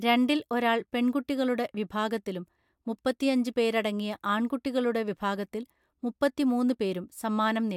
രണ്ടിൽ ഒരാൾ പെൺകുട്ടികളുടെ വിഭാഗത്തിലും മുപ്പത്തിയഞ്ച് പേരടങ്ങിയ ആൺകുട്ടികളുടെ വിഭാഗത്തിൽ മുപ്പത്തിമൂന്ന് പേരും സമ്മാനം